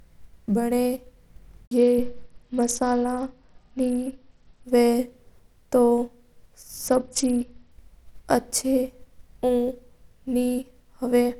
और बे गनी आ मसाला नीं डला जाण सब्जी अच्छी नीं